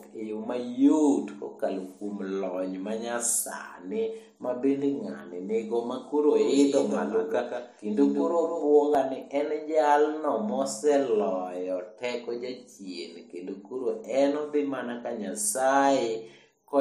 e yo mayot kokalo kuom lony manyasani, ma bende ng'ani nigo ma koro oidho malo ka kendo koro obuoga ni en jalno moseloyo teko jachien kendo koro en odhi mana ka Nyasaye